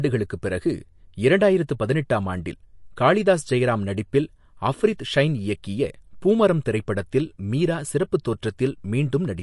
ஆண்டுகளுக்குப் பிறகு இரண்டாயிரத்து பதினெட்டாம் ஆண்டில், காளிதாஸ் ஜெயராம் நடிப்பில் அஃப்ரித் ஷைன் இயக்கிய பூமரம் திரைப்படத்தில் மீரா சிறப்புத் தோற்றத்தில் மீண்டும்